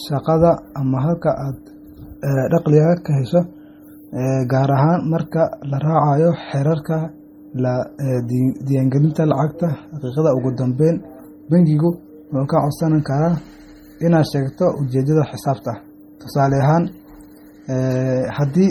shaqadaada ama halka aad dakhliga ka hesho, gaar ahaan marka la raacayo xeerarka la dagaalanka lacag-dhaqidda. Ugu dambayn, bangigu wuxuu kaa codsan karaa inaad sheegto ujeedada xisaabta — tusaale ahaan, haddii